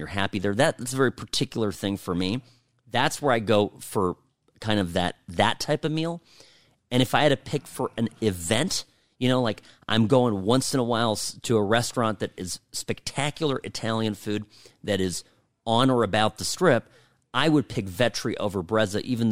you're happy there, that, that's a very particular thing for me. That's where I go for kind of that that type of meal. And if I had to pick for an event, you know, like I'm going once in a while to a restaurant that is spectacular Italian food that is on or about the strip, I would pick Vetri over Brezza, even